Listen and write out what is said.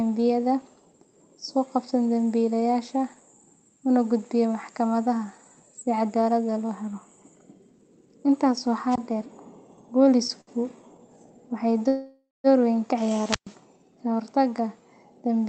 dambiyada, soo qabta dembiilayaasha, una gudbiya maxkamadaha si caddaalad loo helo. Intaas waxaa dheer, boolisku waxay door weyn ka ka hortagga